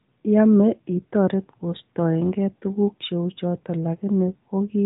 Iyoome itoret kostoeengei tuguuk cheuchoton lagini ko kiit